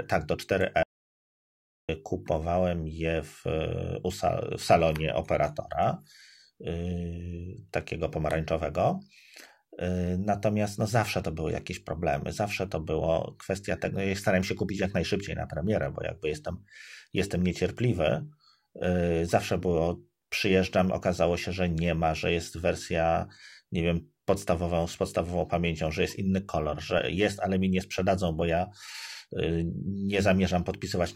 tak, do 4S e, kupowałem je w, w salonie operatora e, takiego pomarańczowego. Natomiast no, zawsze to były jakieś problemy, zawsze to było kwestia tego. Ja starałem się kupić jak najszybciej na premierę, bo jakby jestem, jestem niecierpliwy. Y, zawsze było, przyjeżdżam, okazało się, że nie ma, że jest wersja, nie wiem, podstawową, z podstawową pamięcią, że jest inny kolor, że jest, ale mi nie sprzedadzą, bo ja y, nie zamierzam podpisywać